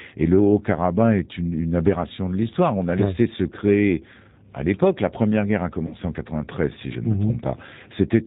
Et le haut Carabin est une, aberration de l'histoire. On a laissé se créer à l'époque, la première guerre a commencé en 93, si je ne me mhm. trompe pas. C'était